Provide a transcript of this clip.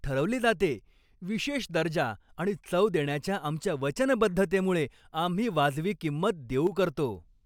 ठरवली जाते. विशेष दर्जा आणि चव देण्याच्या आमच्या वचनबद्धतेमुळे आम्ही वाजवी किंमत देऊ करतो!